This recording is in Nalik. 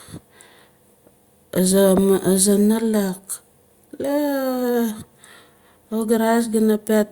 aza aza nalak la kawit ga reas gana piaat